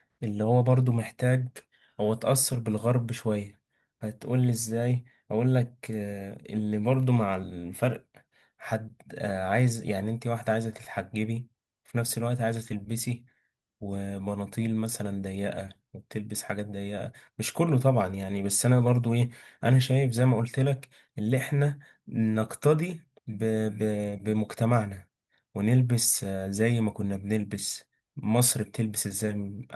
اللي هو برضو محتاج هو اتأثر بالغرب شوية هتقول لي ازاي اقول لك آه، اللي برضو مع الفرق حد آه، عايز يعني انت واحدة عايزة تتحجبي في نفس الوقت عايزة تلبسي وبناطيل مثلا ضيقة وبتلبس حاجات ضيقة مش كله طبعا يعني بس أنا برضو إيه أنا شايف زي ما قلت لك اللي إحنا نقتدي ب... ب... بمجتمعنا ونلبس آه، زي ما كنا بنلبس مصر بتلبس ازاي